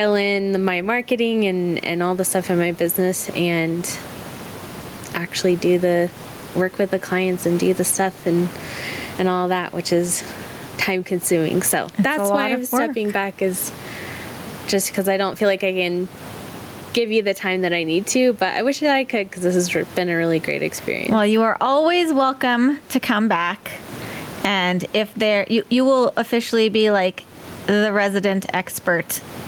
in my marketing and and all the stuff in my business and actually do the work with the clients and do the stuff and and all that which is time consuming so it's that's why i'm stepping back is just because i don't feel like i can give you the time that i need to but i wish that i could because this has been a really great experience well you are always welcome to come back and if there you, you will officially be like the resident expert